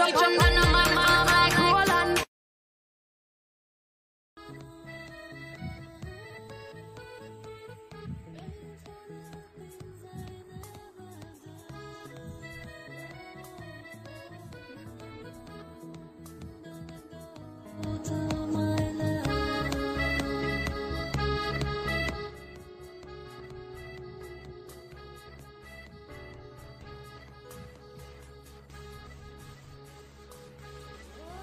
itch up under no man arm like Roland. Oh,